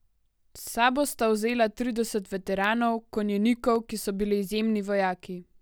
S sabo sta vzela trideset veteranov, konjenikov, ki so bili izjemni vojaki.